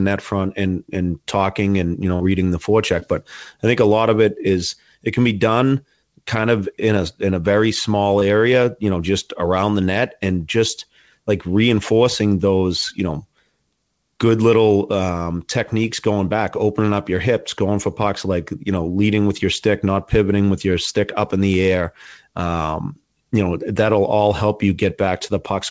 net front and and talking and you know reading the forecheck. But I think a lot of it is it can be done kind of in a in a very small area, you know, just around the net and just like reinforcing those, you know, good little um, techniques going back, opening up your hips, going for pucks, like, you know, leading with your stick, not pivoting with your stick up in the air. Um, you know, that'll all help you get back to the pucks